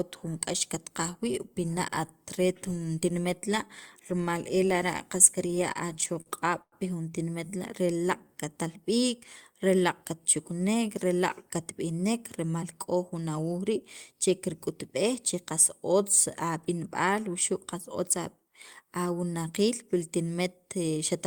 jun k'ax katqaj wii' pina' at ret jun tinimet la', rimal e lara' qas kirya' achoq'ab' pi jun tinimet la' re laaq' katal b'iik, re laaq' katchuknek, re laaq' katb'inek rimal k'o jun awuuj rii' che kirk'utb'ej che qas otz ab'inb'al wuxu' qas otz awunaqiil pil tinimet